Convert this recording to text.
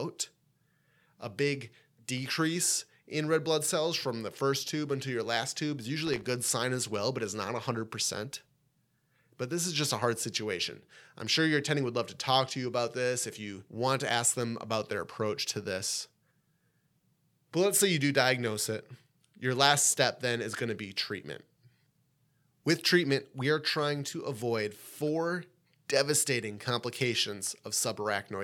out. A big decrease in red blood cells from the first tube until your last tube is usually a good sign as well, but it's not 100%. But this is just a hard situation. I'm sure your attending would love to talk to you about this if you want to ask them about their approach to this. But let's say you do diagnose it. Your last step then is going to be treatment. With treatment, we are trying to avoid four devastating complications of subarachnoid